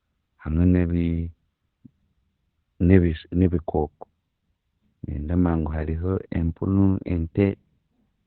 hamwe n'ebi, n'ebishe n'ebikooko, ndamanya ngu hariho empunu, ente,